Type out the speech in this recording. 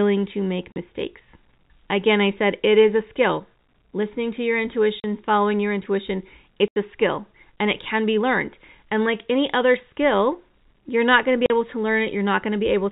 willing to make mistakes. Again, I said it is a skill. Listening to your intuition, following your intuition, it's a skill and it can be learned. And like any other skill, you're not going to be able to learn it, you're not going to be able